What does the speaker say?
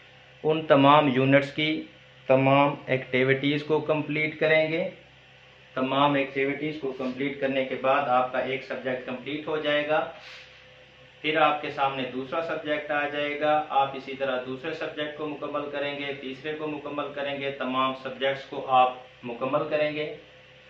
उन तमाम यूनिट्स की तमाम एक्टिविटीज़ को कंप्लीट करेंगे तमाम एक्टिविटीज को कंप्लीट करने के बाद आपका एक सब्जेक्ट कंप्लीट हो जाएगा फिर आपके सामने दूसरा सब्जेक्ट आ जाएगा आप इसी तरह दूसरे सब्जेक्ट को मुकम्मल करेंगे तीसरे को मुकम्मल करेंगे तमाम सब्जेक्ट्स को आप मुकम्मल करेंगे